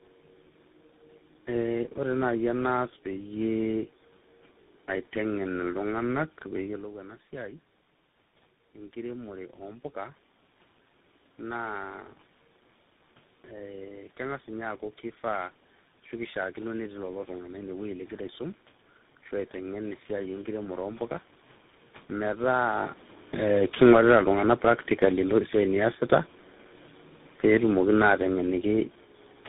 Eh ore nai enaas peyie aiteng'en iltung'anak peyiolou enasiai, enkiremore ompuka, naa kang'as inye aku kifaa ashu nishaakino netii lolo tung'anak inewei ligira aisum, ashu aiteng'en esiai enkiremore ompuka, metaa king'orita iltung'anak practically entoki esiai niasita, petumoki naa aiteng'eniki